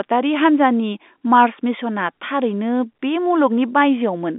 भारतारि हान्जानि मार्स मिशनआ थारैनो बे मुलुगनि बायजोआवमोन!